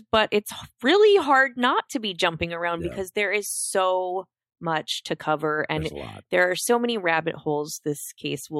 but it's really hard not to be jumping around yeah. because there is so much to cover and there are so many rabbit holes this case will